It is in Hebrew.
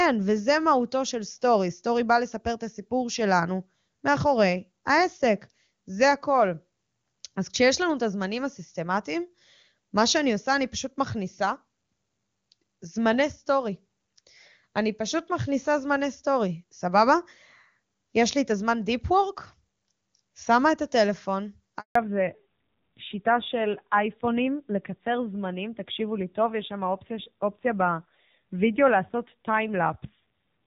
וזה מהותו של סטורי. סטורי בא לספר את הסיפור שלנו מאחורי העסק. זה הכל. אז כשיש לנו את הזמנים הסיסטמטיים, מה שאני עושה, אני פשוט מכניסה זמני סטורי. אני פשוט מכניסה זמני סטורי, סבבה? יש לי את הזמן דיפ וורק, שמה את הטלפון, אגב, זה שיטה של אייפונים לקצר זמנים, תקשיבו לי טוב, יש שם אופציה, אופציה וידאו לעשות טיימלאפס,